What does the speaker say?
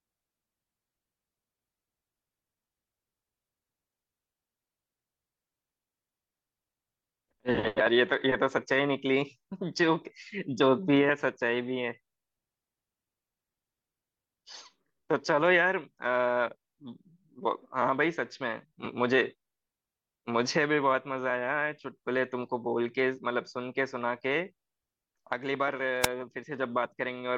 यार ये तो ये तो सच्चाई निकली जोक जोक भी है सच्चाई भी है तो चलो यार आ, वो- हाँ भाई सच में मुझे मुझे भी बहुत मजा आया है चुटकुले तुमको बोल के मतलब सुन के सुना के अगली बार अ, फिर से जब बात करेंगे और